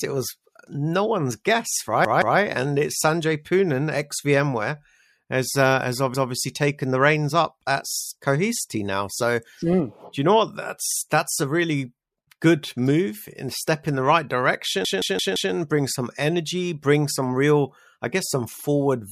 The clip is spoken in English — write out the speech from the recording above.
it was no one's guess, right? And it's Sanjay Poonen, ex VMware, has uh, has obviously taken the reins up at Cohesity now. So mm. do you know what? That's that's a really good move and step in the right direction. Bring some energy, bring some real, I guess, some forward